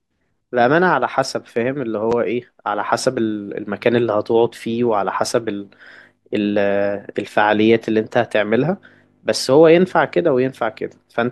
الأمانة على حسب فاهم اللي هو إيه على حسب ال- المكان اللي هتقعد فيه وعلى حسب ال ال الفعاليات اللي أنت هتعملها بس هو ينفع كده وينفع كده فأنت